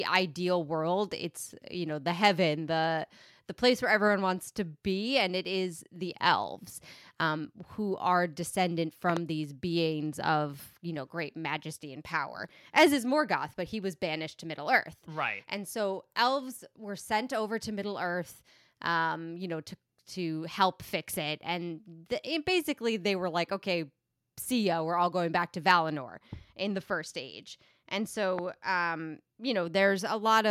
ideal world it's you know the heaven the the place where everyone wants to be, and it is the elves, um, who are descendant from these beings of you know great majesty and power, as is Morgoth, but he was banished to Middle Earth, right? And so elves were sent over to Middle Earth, um, you know, to to help fix it, and, the, and basically they were like, okay, see ya, we're all going back to Valinor in the first age. And so, um, you know, there's a lot